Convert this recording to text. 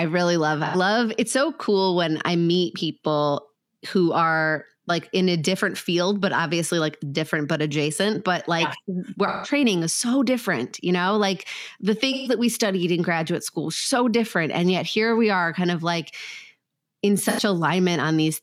really love, love, it's so cool when I meet people who are like in a different field, but obviously like different but adjacent. But like yeah. training is so different, you know, like the things that we studied in graduate school, so different. And yet here we are kind of like in such alignment on these